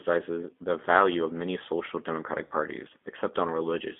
emphasizes the values of many social democratic parties, except on religious